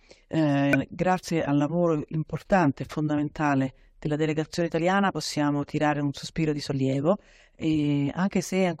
eh, grazie al lavoro importante e fondamentale della delegazione italiana possiamo tirare un sospiro di sollievo, anche se è ancora